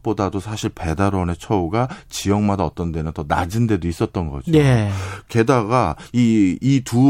사실 배달원의 처우가 지역마다 어떤 데는 더 낮은 데도 있었던 거죠. 예. 게다가 이 이 두